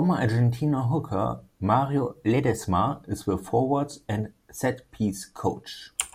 Former Argentina hooker Mario Ledesma is the forwards and set-piece coach.